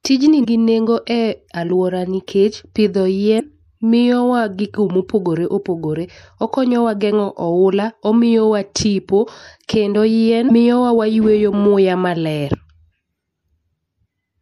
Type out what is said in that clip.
Tijni nigi nengo e aluora nikech pidho yien miyo wa gigo mopogore opogore. Okonyowa geng'o oula, omiyowa tipo kendo yien miyowa wayweyo muya maler.